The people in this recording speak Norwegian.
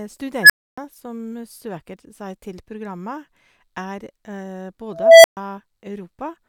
Studentene som søker te seg til programmet er både Europa